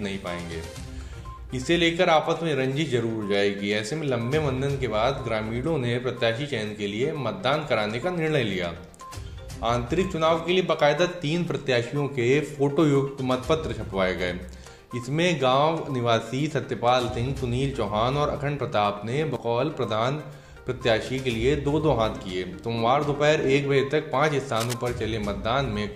नहीं पाएंगे इसे लेकर आपस में रंजी जरूर हो जाएगी ऐसे में लंबे मंदन के बाद ग्रामीणों ने प्रत्याशी चयन के लिए मतदान कराने का निर्णय लिया आंतरिक चुनाव के लिए बाकायदा तीन प्रत्याशियों के फोटोयुक्त मतपत्र छपवाए गए इसमें गांव निवासी सत्यपाल सिंह सुनील चौहान और अखंड प्रताप ने बकौल प्रधान प्रत्याशी के लिए दो दो हाथ किए सोमवार दोपहर एक बजे तक पांच स्थानों पर चले मतदान में